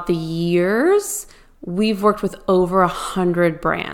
the years, we've worked with over a hundred brands.